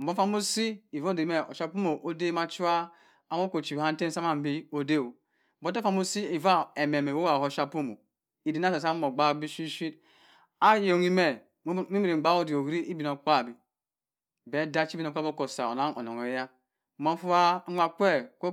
mbe ffah moh osi before ndameh offiapium odey mashiwa ashiwa ntem sam anbi odeh mutoh ffa mma asi emem ewokha offiapium edik nah sah sah agbaak bi shishep ayonho mah mburu mbak odik ohuri obino kpabi beh dah chowu obinokpabi ko usi onang onunhimah mmo mfufah nwa kwe kwo